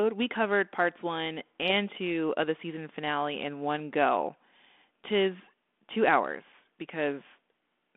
We covered parts one and two of the season finale in one go. Tis two hours because